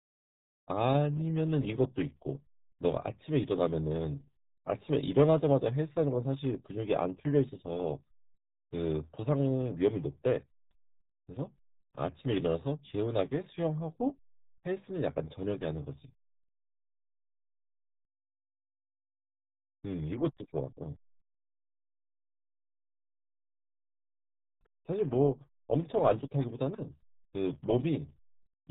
아니면은 이것도 있고 너가 아침에 일어나면은 아침에 일어나자마자 헬스하는 건 사실 근육이 안 풀려 있어서 그 부상 위험이 높대. 그래서 아침에 일어나서 개운하게 수영하고 헬스는 약간 저녁에 하는 거지. 음, 이것도 좋아. 어. 사실 뭐 엄청 안 좋다기보다는 그 몸이